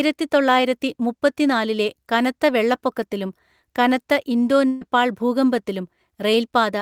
ആയിരത്തിതൊള്ളായിരത്തിമുപ്പത്തിനാലിലെ കനത്ത വെള്ളപ്പൊക്കത്തിലും കനത്ത ഇന്തോ നേപ്പാൾ ഭൂകമ്പത്തിലും റെയിൽപ്പാത